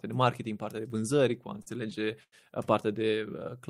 de marketing, partea de vânzări, cu a înțelege uh, partea de uh,